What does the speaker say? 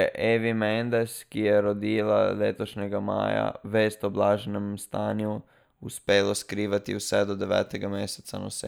Evi Mendes, ki je rodila letošnjega maja, vest o blaženem stanju uspelo skrivati vse do devetega meseca